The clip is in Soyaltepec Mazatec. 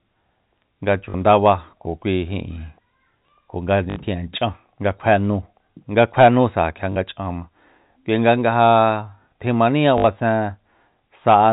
nga chu ndaba kjo kui ijin kjo nga nitjin'e ch'an nga kjue nu nga kjue nu sa ja kjia nga chan ma kuinga nga ja tjimaniña basen sa'e